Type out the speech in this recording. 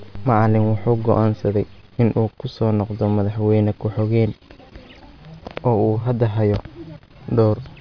Macallin waxa uu go’aansaday in uu ku soo noqdo madaxweyne ku xigeenka, oo uu hadda hayo Dr.